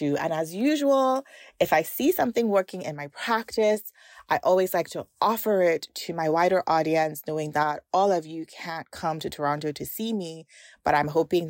too and as usual if i see something working in my practice I always like to offer it to my wider audience, knowing that all of you can't come to Toronto to see me, but I'm hoping